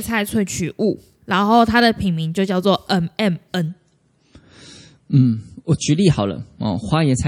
菜萃取物，然后它的品名就叫做 M M N。嗯，我举例好了哦，花椰菜